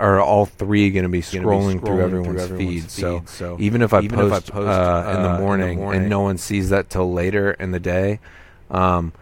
are all three going to be scrolling through everyone's feed. So even if I post uh, in the morning and no one sees that till later in the day, um,